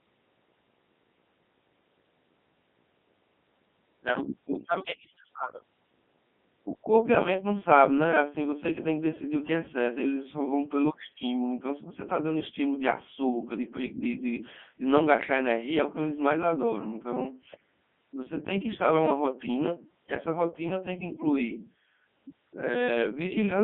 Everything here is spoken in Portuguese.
É, o- o caminho. O corpo e a mente não sabem, né? Assim, você que tem que decidir o que é certo. Eles só vão pelo estímulo. Então, se você está dando estímulo de açúcar, de, pre- de, de, de não gastar energia, é o que eles mais adoram. Então, você tem que instalar uma rotina. Essa rotina tem que incluir eh, vigilância